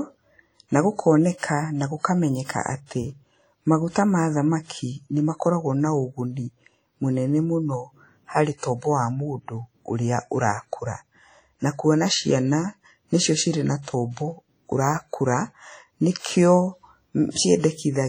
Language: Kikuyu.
na gũkoneka na gũkamenyeka atĩ, maguta mathamaki, nĩmakoragwo na ũguni mũnene mũno harĩ tombo wa mũndũ ũrĩa ũrakũra na kuona ciana nĩcio ciĩna tombo ũrakũra, nĩkĩo ciendekithagĩrio